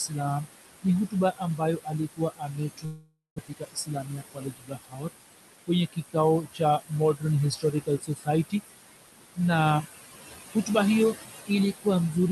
islam ni hutuba ambayo alikuwa ametoa katika islamia college lahore kwenye kikao cha modern historical society na hutuba hiyo ilikuwa nzuri